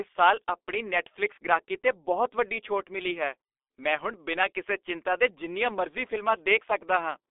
ਇਸ ਸਾਲ ਆਪਣੀ ਨੈੱਟਫਲਿਕਸ ਗ੍ਰਾਹਕੀ 'ਤੇ ਬਹੁਤ ਵੱਡੀ ਛੋਟ ਮਿਲੀ ਹੈ। ਮੈਂ ਹੁਣ ਬਿਨਾਂ ਕਿਸੇ ਚਿੰਤਾ ਦੇ ਜਿੰਨੀਆਂ ਮਰਜ਼ੀ ਫ਼ਿਲਮਾਂ ਦੇਖ ਸਕਦਾ ਹਾਂ।